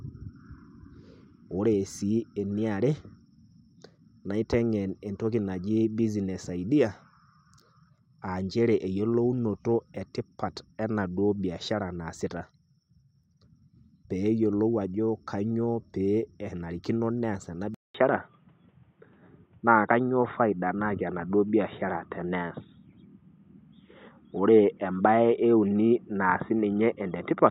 Ore sii ene are, naiteng'en entoki naji business idea, aa nchere eyolounoto tipat enaduo biashara naasita, pee eyiolou ajo kainyoo pee nenarikino neas ena biashara, naa kainyoo faida nayaki enaduo biashara teneas. Ore embae e uni naa siininye enetipat